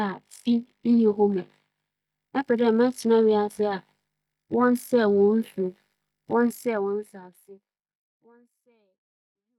a ohia biara nnyim kyɛn dɛ mebɛtsena wiadze a atsenae ne nsɛe biara nnkͻ do. Siantsir nye dɛ, ohia yɛ yaw na sɛ mowͻ sika